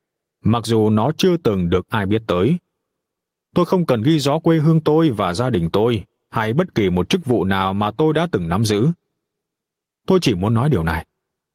mặc dù nó chưa từng được ai biết tới. Tôi không cần ghi rõ quê hương tôi và gia đình tôi, hay bất kỳ một chức vụ nào mà tôi đã từng nắm giữ. Tôi chỉ muốn nói điều này,